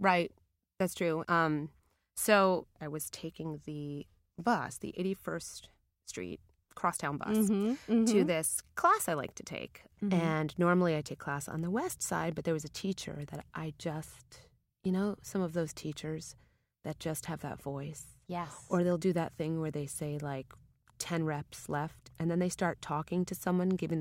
right. That's true. Um, so I was taking the bus, the 81st Street crosstown bus mm-hmm, mm-hmm. to this class I like to take. Mm-hmm. And normally I take class on the west side, but there was a teacher that I just you know, some of those teachers that just have that voice. Yes. Or they'll do that thing where they say, like, 10 reps left, and then they start talking to someone, giving